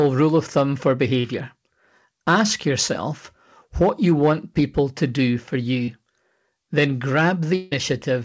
rule of thumb for behaviour ask yourself what you want people to do for you, then grab the initiative